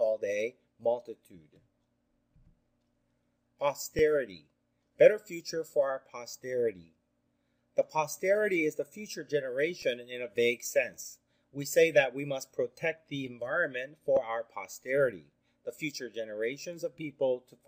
called a multitude. Posterity. Better future for our posterity. The posterity is the future generation in a vague sense. We say that we must protect the environment for our posterity, the future generations of people to